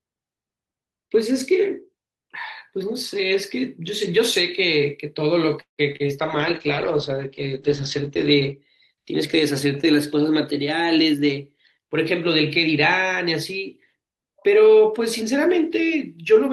pues es que, pues no sé, es que yo sé, yo sé que, que todo lo que, que está mal, claro, o sea, de que deshacerte de, tienes que deshacerte de las cosas materiales, de, por ejemplo, del qué dirán y así, pero pues sinceramente yo lo